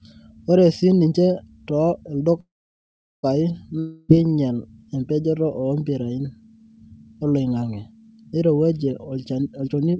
ore sii ninche too ildukai keinyal epejoto oo mpirain oloingange neirowuaje olchoni